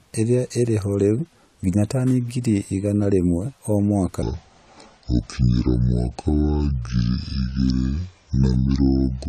irĩa irĩho rĩu nginya tani ngiri igana rĩmwe o mwaka gũkinyĩria mwaka wa ngiri igĩrĩ na mĩrongo